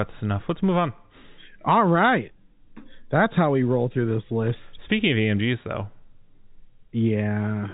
about this enough. Let's move on. All right. That's how we roll through this list. Speaking of EMGs, though. Yeah.